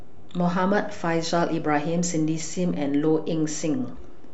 Muhammad Faishal Ibrahim Cindy SIM and Low Ing Sing